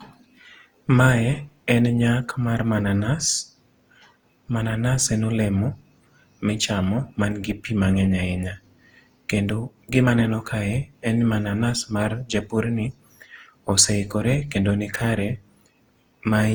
Mae en nyak mar mananas. Mananas en olemo michamo, ma nigi pi mangény ahinya. Kendo gima aneno kae en ni mananas mar japurni oseikore kendo ni kare ma